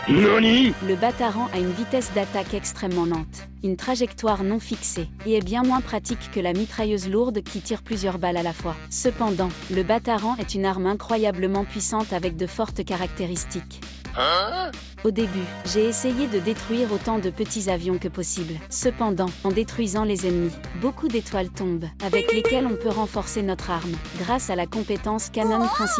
le Bataran a une vitesse d'attaque extrêmement lente, une trajectoire non fixée, et est bien moins pratique que la mitrailleuse lourde qui tire plusieurs balles à la fois. Cependant, le Bataran est une arme incroyablement puissante avec de fortes caractéristiques. Hein au début, j'ai essayé de détruire autant de petits avions que possible. Cependant, en détruisant les ennemis, beaucoup d'étoiles tombent, avec lesquelles on peut renforcer notre arme, grâce à la compétence canon principale